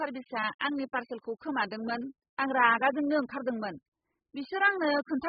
सार्भिसआ आंनि पार्सेलखौ खोमादोंमोन, आं रागा जोंनो ओंखारदोंमोन, बिसोर आंनो